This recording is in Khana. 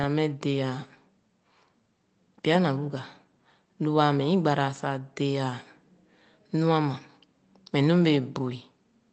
meh de’a, pya na unga lu āā meh Igbaraa sah de’a nua ma. Meh nu m’bēē bu’i